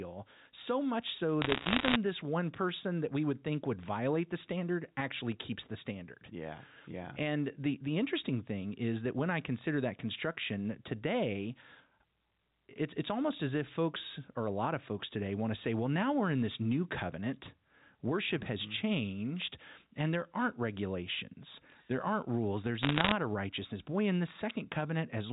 So much so that even this one person that we would think would violate the standard actually keeps the standard. Yeah. Yeah. And the the interesting thing is that when I consider that construction today, it's it's almost as if folks or a lot of folks today want to say, well, now we're in this new covenant worship has mm-hmm. changed and there aren't regulations there aren't rules there's not a righteousness boy in the second covenant as